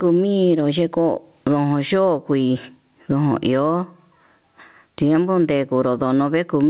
vekuminró yeko o'ón no yo'o ngui ndon iho tiempo ñekonro ñonro vee, vee